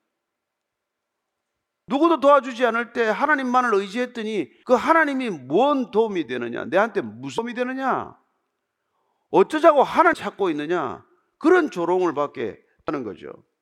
누구도 도와주지 않을 때 하나님만을 의지했더니 그 하나님이 뭔 도움이 되느냐? 내한테 무슨 도움이 되느냐? 어쩌자고 하나님만 찾고 있느냐? 그런 조롱을 받게 된다는 거죠.